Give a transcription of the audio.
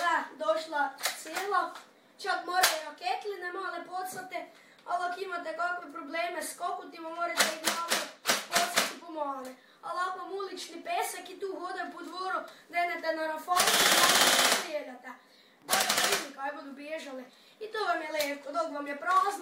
došla cijela, čak moraju raketline male pocate, ali ako imate kakve probleme s kokutima, morate obični pesak i tu hodaju po dvoru, denete na rafalku i slijedate. vidim kaj budu bježali. I to vam je lijepo, dok vam je prazno,